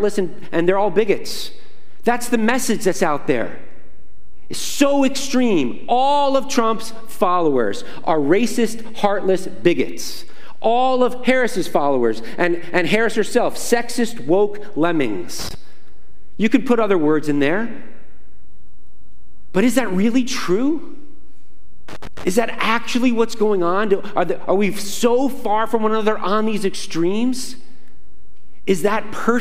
and, and they're all bigots. That's the message that's out there. It's so extreme. All of Trump's followers are racist, heartless bigots all of Harris's followers and, and Harris herself, sexist, woke lemmings. You could put other words in there. But is that really true? Is that actually what's going on? Do, are, the, are we so far from one another on these extremes? Is that person